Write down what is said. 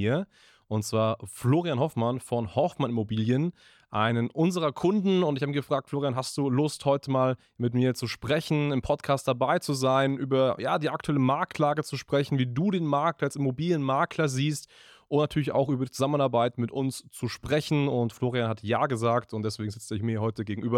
mir. Und zwar Florian Hoffmann von Hoffmann Immobilien, einen unserer Kunden. Und ich habe ihn gefragt, Florian, hast du Lust, heute mal mit mir zu sprechen, im Podcast dabei zu sein, über ja, die aktuelle Marktlage zu sprechen, wie du den Markt als Immobilienmakler siehst und natürlich auch über die Zusammenarbeit mit uns zu sprechen. Und Florian hat Ja gesagt und deswegen sitze ich mir heute gegenüber.